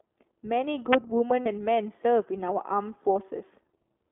many good women and men serve in our armed forces